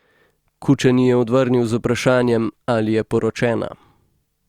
Kučan ji je odvrnil z vprašanjem, ali je poročena.